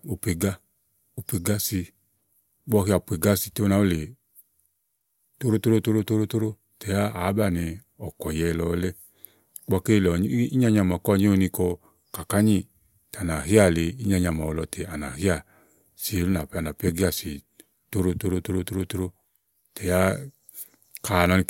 tu po igá tu po igá si ígbɔ ɔwɔ hià po igá si tè ú nàá wulì tóɖó tòɖó tóɖó tóɖó tè yá àá banìi ɔ̀kɔ̀yɛ lɔ wulé ígbɔké lèe ɔwɔ nyréwu ínyanya màaké lèe ɔwɔ nyréwu kɔ kàá nyì, ètè à nà hìà li ínyanya màaɖu lɔ tè à nà híà si ú nà, à nà pó igíà si tóɖó tóɖó tóɖó tóɖó tóɖó. tè yá kayi à nɔ ni